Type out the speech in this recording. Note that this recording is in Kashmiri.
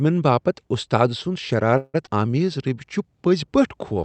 علمن باپت استاد سُنٛد شرارت آمیز رویہٕ چھ پٔزۍ پٲٹھۍ